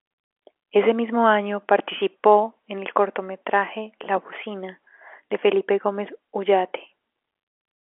Ese mismo año participó en el cortometraje "La Bocina" de Felipe Gómez-Ullate.